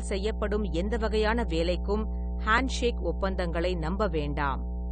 செய்யப்படும் எந்த வகையான வேலைக்கும் "ஹேண்ட்ஷேக் ஒப்பந்தங்களை" நம்ப வேண்டாம்.